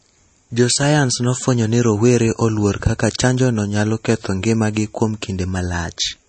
Jo sayans nofwenyo ni rowere oluor kaka chanjono nyalo ketho ngimagi kuom kinde malach,